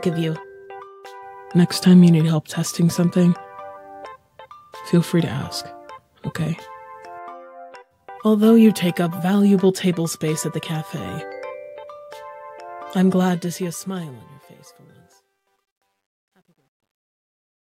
of you. Next time you need help testing something, feel free to ask, okay? Although you take up valuable table space at the cafe, I'm glad to see a smile on your face for once. Happy birthday